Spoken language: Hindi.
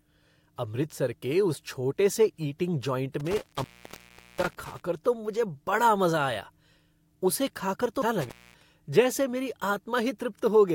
अमृतसर के उस छोटे से ईटिंग जॉइंट खाकर तो मुझे बड़ा मज़ा आया। उसे खाकर तो ऐसा लगा जैसे मेरी आत्मा ही तृप्त हो गई।